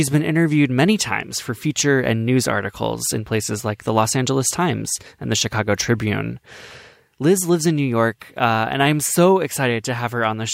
been interviewed many times for feature and news articles in places like the Los Angeles Times and the Chicago Tribune. Liz lives in New York, uh, and I'm so excited to have her on the